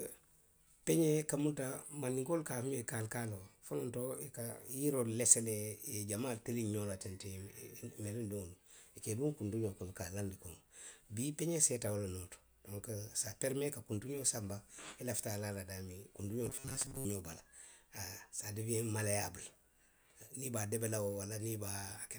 peňee ka munta, mandinkoolu ka a fo miŋ ye kaanikaanoo. Folonto i ka yiroolu lese le i ye i jamaa tiliŋŋxoola tentiŋ i melundiŋo i ka i duŋ kuntiňoo kono ka a laandi kuŋ; bii peňee seyita wo le nooto. Donku saa perimee ka kuntixoo sanba i lafita a laa la daamiŋ, kuntiňoolu fanaŋ se bo ňoŋ bala haa. saa dewiyeŋ maleyaabulu. niŋ i be a debe la woo walla niŋ i be a ke